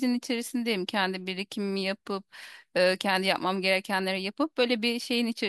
içerisindeyim. Kendi birikimimi yapıp, e, kendi yapmam gerekenleri yapıp böyle bir şeyin